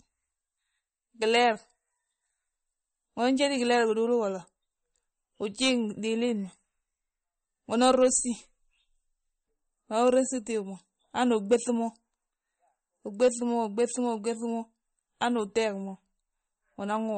gileer, unan jédi gileer giduulu golla, ujiiŋ diwilin, unan rosi, unan rosi tíw ma hanu uɓéŧ mo, uɓéŧi mo, uɓéŧi mo, uɓéŧi mo, hanu uteeg mo, unan wi